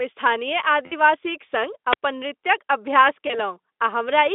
स्थानीय आदिवासीक सङ्ग अपन नृत्यक अभ्यास कयलहुँ आ हमरा